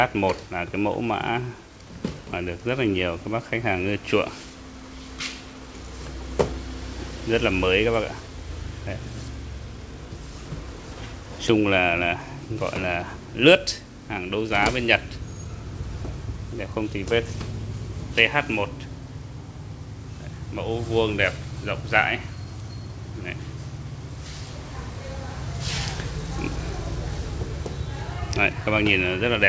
TH1 là cái mẫu mã mà được rất là nhiều các bác khách hàng ưa chuộng rất là mới các bác ạ Đấy. chung là, là gọi là lướt hàng đấu giá bên Nhật đẹp không tí vết TH1 mẫu vuông đẹp rộng rãi Đấy. Đấy, các bạn nhìn rất là đẹp